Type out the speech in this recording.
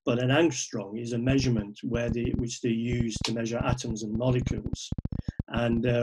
but an angstrom is a measurement where the, which they use to measure atoms and molecules. And there